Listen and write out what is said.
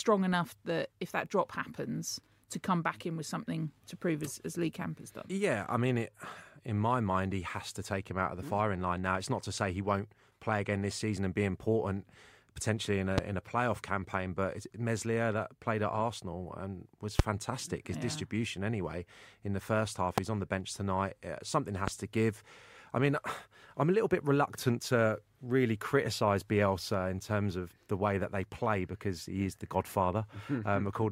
strong enough that if that drop happens, to come back in with something to prove as, as Lee Camp has done. Yeah, I mean, it, in my mind, he has to take him out of the mm. firing line now. It's not to say he won't play again this season and be important potentially in a in a playoff campaign. But Meslier that played at Arsenal and was fantastic. His yeah. distribution anyway in the first half. He's on the bench tonight. Uh, something has to give. I mean, I'm a little bit reluctant to really criticise Bielsa in terms of the way that they play because he is the godfather, um, according